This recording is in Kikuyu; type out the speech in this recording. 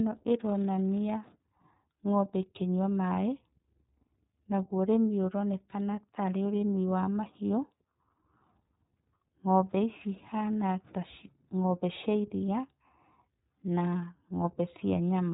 ĩno ĩronania ng'ombe ikĩnyua maaĩ, naguo ũrĩmi ũronekana ta ũrĩ ũrĩmi wa mahiũ. Ng'ombe ici cihana ta arĩ ng'ombe cia iria na ng'ombe cia nyama.